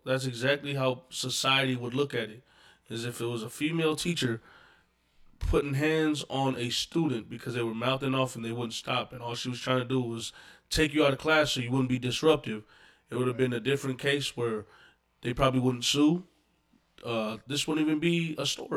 That's exactly how society would look at it. Is if it was a female teacher putting hands on a student because they were mouthing off and they wouldn't stop, and all she was trying to do was take you out of class so you wouldn't be disruptive. It would have been a different case where they probably wouldn't sue. Uh, this wouldn't even be a story.